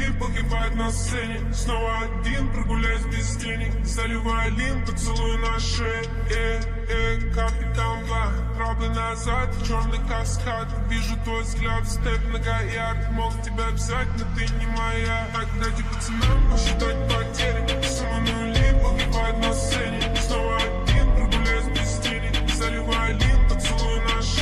погибает на сцене Снова один прогуляюсь без денег Заливаю лин, поцелуй на шее Э, э, капитан Блах Трабы назад, черный каскад Вижу твой взгляд, степ на гаярд Мог тебя взять, но ты не моя